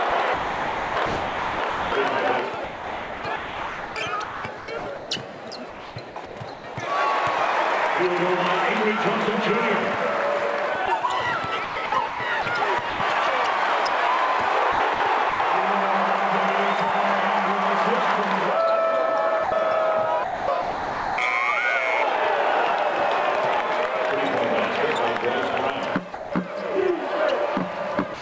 Field goal by Avery Johnson Jr.